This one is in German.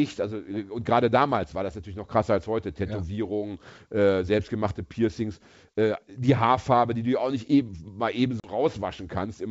Also äh, und gerade damals war das natürlich noch krasser als heute. Tätowierungen, ja. äh, selbstgemachte Piercings, äh, die Haarfarbe, die du auch nicht eben mal eben so rauswaschen kannst, immer